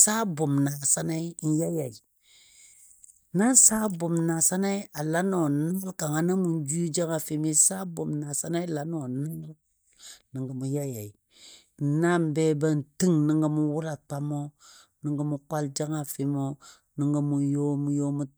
saa bʊm nasanai n yayai na saa bʊm nasanai a la nɔ naal kangani mu jwiye jangafɨni, saa bʊm nasanai a la nɔ naal nəngɔ mu yayai. Nan be ban tang nəngɔ mʊ wʊla twamɔ, nəngɔ mʊ kwal jangafɨno nəngo mʊ yo mʊ yɔ ya mʊ